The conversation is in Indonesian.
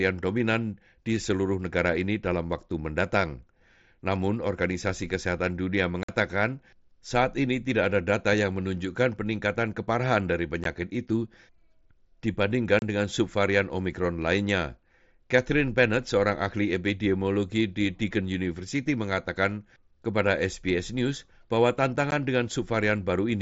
dominan di seluruh negara ini dalam waktu mendatang. Namun, Organisasi Kesehatan Dunia mengatakan saat ini tidak ada data yang menunjukkan peningkatan keparahan dari penyakit itu dibandingkan dengan subvarian Omikron lainnya. Catherine Bennett, seorang ahli epidemiologi di Deakin University, mengatakan kepada SBS News bahwa tantangan dengan subvarian baru